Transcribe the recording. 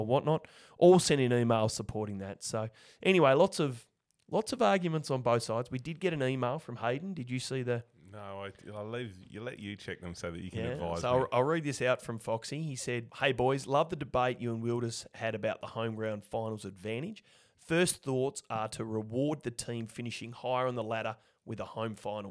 or whatnot. All sent in email supporting that. So anyway, lots of lots of arguments on both sides. We did get an email from Hayden. Did you see the? No, I, will leave. You let you check them so that you can yeah, advise. So I'll, I'll, read this out from Foxy. He said, "Hey boys, love the debate you and Wilders had about the home ground finals advantage. First thoughts are to reward the team finishing higher on the ladder with a home final.